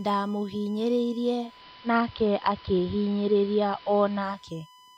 Ndamũhinyĩrĩirie nake akĩhĩnyĩrĩria o-nake.